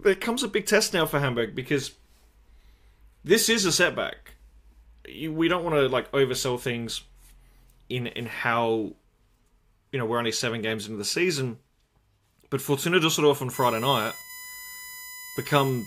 comes a big test now for Hamburg because this is a setback. We don't want to like oversell things in in how you know we're only seven games into the season, but Fortuna Düsseldorf on Friday night becomes